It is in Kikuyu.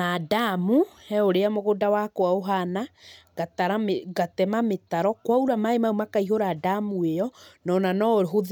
na ndamu, he ũrĩa mũgũnda wakwa ũhana, ngatara mĩ ngatema mĩtaro, kwaura maĩ mau makaihũra ndamu ĩyo, nona noũhũthĩre